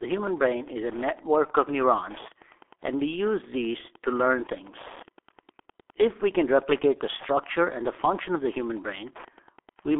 The human brain is a network of neurons and we use these to learn things. If we can replicate the structure and the function of the human brain, we